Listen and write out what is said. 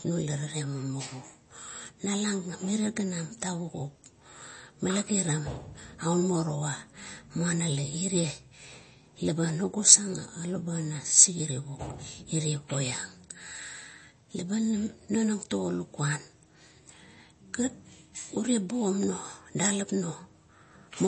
nung la rale mumuru. Nalang ga mirie ganam tavugip migat tara un morowa muana la iriet leba nogos ang a olabuana, a ire poiang. Leba, a nonang to lukuan ga ure pugam nuo, dalap nuo,